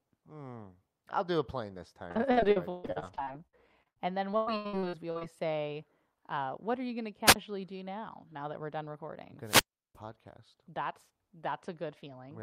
Mm. I'll do a plane this time. I'll, I'll do, do a plane yeah. this time. And then what we do is we always say, uh, what are you going to casually do now, now that we're done recording? I'm going podcast. That's that's a good feeling. I'm